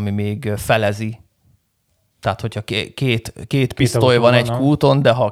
még felezi tehát, hogyha két, két pisztoly van egy kúton, de ha